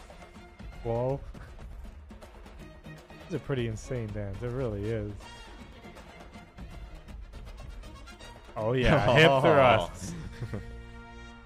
Whoa. These are pretty insane dance, it really is. Oh yeah, oh. hip thrusts.